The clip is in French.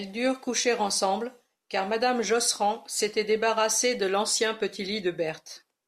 durent coucher ensemble, car madame Josserand s'était débarrassée de l'ancien petit lit de Berthe.